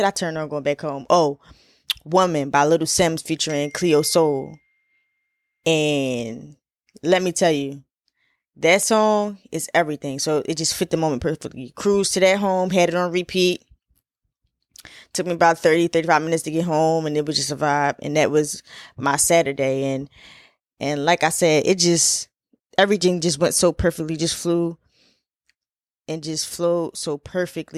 I turn on going back home? Oh, Woman by Little Simz featuring Cleo Sol. And let me tell you, that song is everything. So it just fit the moment perfectly. Cruise to that home, had it on repeat. Took me about 30, 35 minutes to get home and it was just a vibe. And that was my Saturday. And and like I said, it just everything just went so perfectly, just flew and just flowed so perfectly.